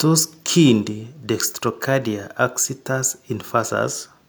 Tos kiinti dextroxcardia ak situs inversus?